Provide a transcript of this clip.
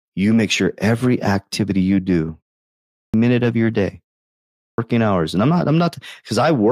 You make sure every activity you do, minute of your day working hours. And I'm not, I'm not, because I work